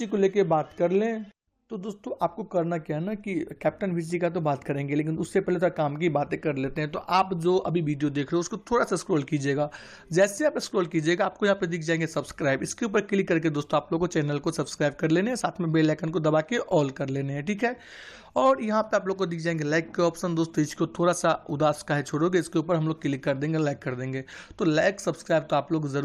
को लेकर बात कर लें तो दोस्तों आपको करना क्या है ना कि कैप्टन विज का तो बात करेंगे लेकिन उससे पहले थोड़ा तो काम की बातें कर लेते हैं तो आप जो अभी वीडियो देख रहे हो उसको थोड़ा सा स्क्रॉल कीजिएगा जैसे आप स्क्रॉल कीजिएगा आपको यहाँ पे दिख जाएंगे सब्सक्राइब इसके ऊपर क्लिक करके दोस्तों आप लोगों को चैनल को सब्सक्राइब कर लेने हैं साथ में बेलाइकन को दबा के ऑल कर लेने हैं ठीक है और यहाँ पर आप लोग को दिख जाएंगे लाइक के ऑप्शन दोस्तों इसको थोड़ा सा उदास का है छोड़ोगे इसके ऊपर हम लोग क्लिक कर देंगे लाइक कर देंगे तो लाइक सब्सक्राइब तो आप लोग ज़रूर